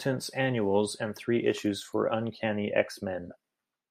Mutants Annuals" and three issues for "Uncanny X-Men".